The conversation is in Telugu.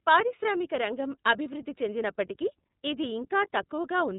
పారిశ్రామిక రంగం అభివృద్ది చెందినప్పటికీ ఇది ఇంకా తక్కువగా